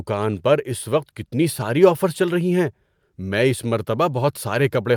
دکان پر اس وقت کتنی ساری آفرز چل رہی ہیں۔ میں اس مرتبہ بہت سارے کپڑے